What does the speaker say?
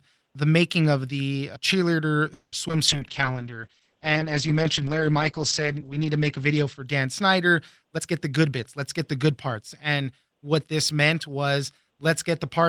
the making of the cheerleader swimsuit calendar. And as you mentioned, Larry Michaels said, we need to make a video for Dan Snyder. Let's get the good bits. Let's get the good parts. And what this meant was Let's get the parts